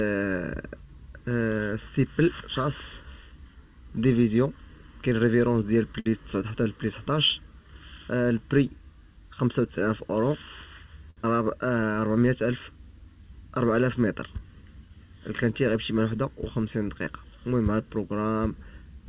آه، ستيبل شاس ديفيزيون كاين ريفيرونس ديال بليس 9 حتى لبليس 11 آه، البري 95000 اورو 400000 4000 آه، متر الكانتي غير بشي مان وحدة وخمسين دقيقة المهم على البروغرام